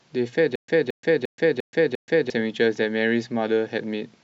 they fed their sandwiches that Mary's mother had made